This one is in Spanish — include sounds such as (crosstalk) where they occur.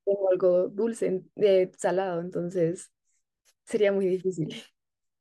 tengo algo dulce, en- de salado, entonces sería muy difícil. (laughs)